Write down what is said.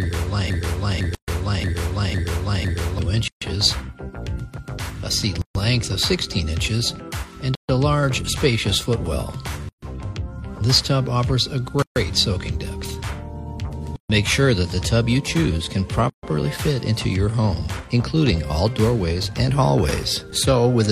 inches, a seat length of 16 inches, and a large, spacious footwell. This tub offers a great soaking depth. Make sure that the tub you choose can properly fit into your home, including all doorways and hallways. So, with a